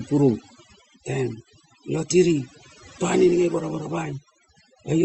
purum, latiri toan ininge i varavaravai?